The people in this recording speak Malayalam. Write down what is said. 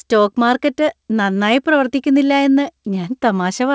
സ്റ്റോക്ക് മാർക്കറ്റ് നന്നായി പ്രവർത്തിക്കുന്നില്ല എന്ന് ഞാൻ തമാശ